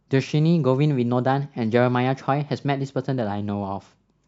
Dhershini Govin Winodan and Jeremiah Choy has met this person that I know of